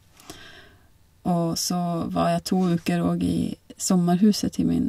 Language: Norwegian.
Og så var jeg to uker òg i sommerhuset til min